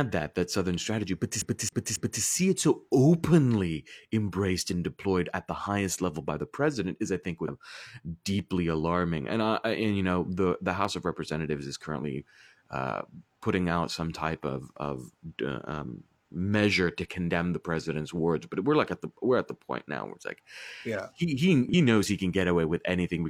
that, that Southern strategy. But to see it so openly embraced and deployed at the highest level by the president is, I think, of deeply alarming. And, I, and you know, the, the House of Representatives is currently uh, putting out some type of, of uh, um, measure to condemn the president's words. But we're like at the we're at the point now where it's like, yeah, he he he knows he can get away with anything